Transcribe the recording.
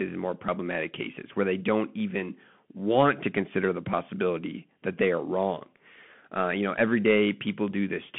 and more problematic cases where they don't even want to consider the possibility that they are wrong. Uh, you know, every day people do this